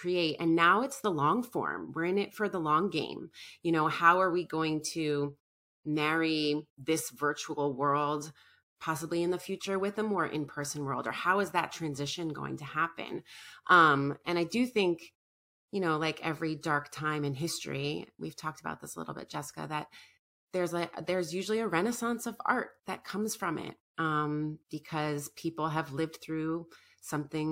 create? And now it's the long form. We're in it for the long game. You know, how are we going to marry this virtual world? possibly in the future with a more in-person world or how is that transition going to happen um, and i do think you know, like every dark time in history, we've talked about this a little bit, Jessica, that there's a there's usually a renaissance of art that comes from it um, because people have lived through something